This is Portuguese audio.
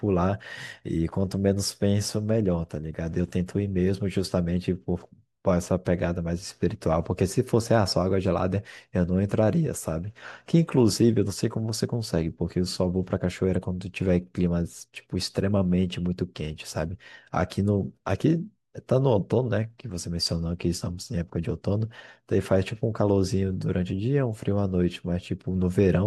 pular e quanto menos penso, melhor, tá ligado? Eu tento ir mesmo justamente por, por essa pegada mais espiritual, porque se fosse ah, só água gelada, eu não entraria, sabe? Que inclusive, eu não sei como você consegue, porque eu só vou pra cachoeira quando tiver climas, tipo, extremamente muito quente, sabe? Aqui no, aqui tá no outono, né, que você mencionou que estamos em época de outono, Daí faz tipo um calorzinho durante o dia, um frio à noite, mas tipo no verão,